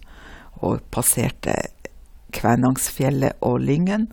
Og v passerte Kvænangsfjellet og Lyngen.